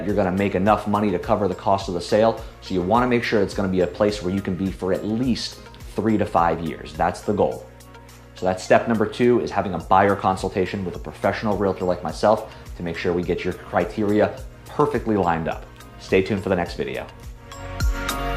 you're gonna make enough money to cover the cost of the sale. So you wanna make sure it's gonna be a place where you can be for at least three to five years. That's the goal. So that's step number two is having a buyer consultation with a professional realtor like myself to make sure we get your criteria perfectly lined up. Stay tuned for the next video.